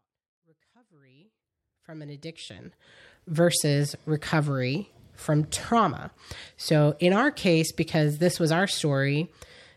recovery from an addiction versus recovery from trauma. So in our case, because this was our story,